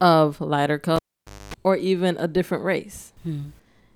of lighter color or even a different race. Hmm.